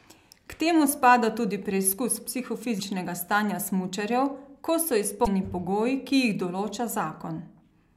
K temu spada tudi preizkus psihofizičnega stanja smučarjev, ko so izpolnjeni pogoji, ki jih določa zakon.